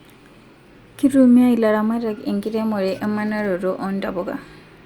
Kutumia ilaramatak enkiremore emanaroto oo ntapuka